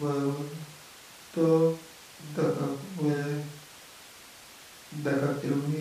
mbaar melee too dakak melee, dakak irgu n̰ek